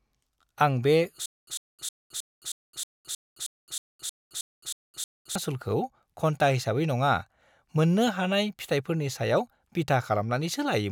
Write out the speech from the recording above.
आं बे मासुलखौ घन्टा हिसाबै नङा, मोन्नो हानाय फिथायफोरनि सायाव बिथा खालामनानैसो लायोमोन।